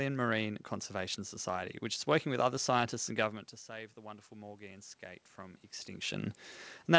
Marine Conservation Society, which is working with other scientists and government to save the wonderful Maugean skate from extinction. And